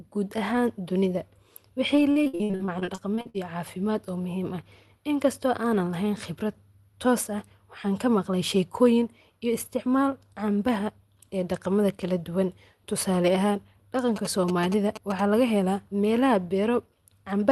gud ahan dunida. waxay leyihin macna dhaqaamed iyo cafimaad muhim ah inkasto ana leheyn qibrad toos ah waxan kamaqle sheekoyin iyo isticmaal cambaha ee dhaqamoyin kala duban tusale ahan dhaqanka somalida waxa laga helaa melaha beero cambaha